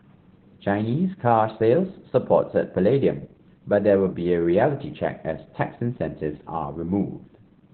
Chinese car sales supported palladium but there will a reality check as tax incentives are removed